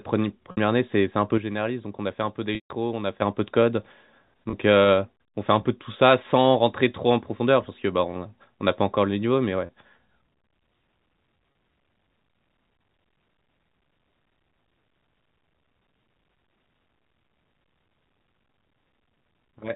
preni- première année, c'est c'est un peu généraliste. Donc on a fait un peu d'électro, on a fait un peu de code. Donc euh, on fait un peu de tout ça sans rentrer trop en profondeur parce que bah on on n'a pas encore le niveau, mais ouais. Ouais,